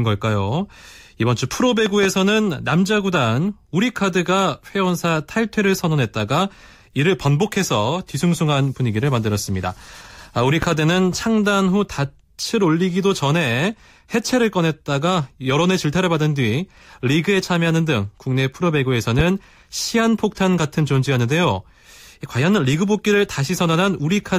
걸까요? 이번 주 프로배구에서는 남자 구단 우리카드가 회원사 탈퇴를 선언했다가 이를 번복해서 뒤숭숭한 분위기를 만들었습니다. 아, 우리카드는 창단 후 닻을 올리기도 전에 해체를 꺼냈다가 여론의 질타를 받은 뒤 리그에 참여하는 등 국내 프로배구에서는 시한폭탄 같은 존재였는데요. 과연 리그 복귀를 다시 선언한